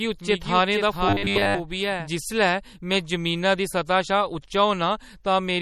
मिगी उच्चे थाह्‌रें दा फोबिया ऐ। जिसलै में जमीना दी सतह शा उच्चा होन्नां तां